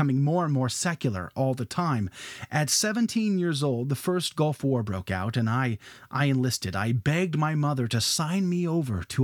becoming more and more secular all the time. At 17 years old, the first Gulf War broke out, and I, I enlisted. I begged my mother to sign me over to